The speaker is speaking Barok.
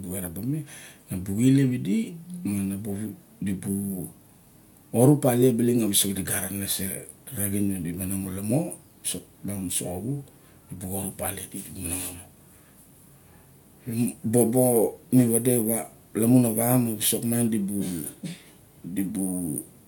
bu eraba me. Na bu ilep idi ma na bu orup palie a visok di gat a nenese raxin di monong mon lamo. Visok miang muso ka va di bu orub palie di di monong lamo. Bobo mi wade xa, lamun awa ma visok miang di bu,